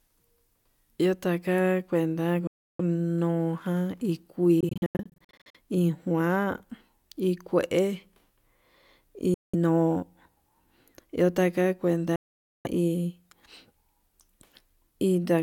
Iho kuenta taka nuján hi kuii jan hi kuan, hi kue, hi no'o, iho taka kuenta hí, itaka